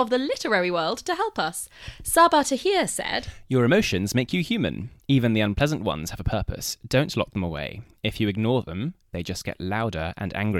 of the literary world to help us. Sabaa Tahir said, Your emotions make you human. Even the unpleasant ones have a purpose. Don't lock them away. If you ignore them, they just get louder and